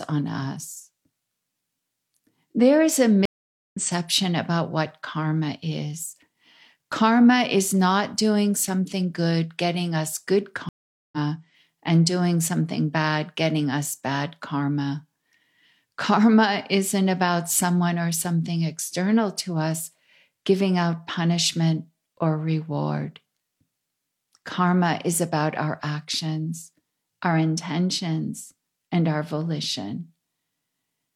on us. There is a misconception about what karma is. Karma is not doing something good, getting us good karma, and doing something bad, getting us bad karma. Karma isn't about someone or something external to us giving out punishment or reward. Karma is about our actions, our intentions, and our volition.